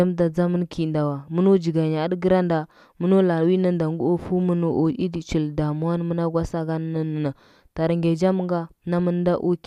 jamda dzamɚn kɚi nda wa mɚno jiganya aɗɚ kɚ randa mɚno laa wi nandangɚ o fu mɚno iri anul damuwa nɚ mɚn kwa saka nɚnnɚna tar ngya jam nga namɚnda o